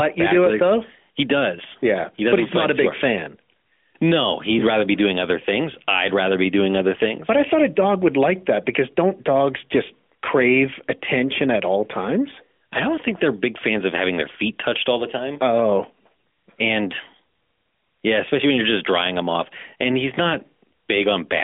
let you do legs. it though. He does. Yeah, he But he's not a big fan. No, he'd rather be doing other things. I'd rather be doing other things. But I thought a dog would like that because don't dogs just crave attention at all times? I don't think they're big fans of having their feet touched all the time. Oh. And yeah, especially when you're just drying them off. And he's not big on